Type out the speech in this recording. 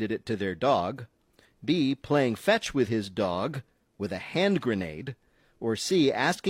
did it to their dog. B. Playing fetch with his dog with a hand grenade. Or C. Asking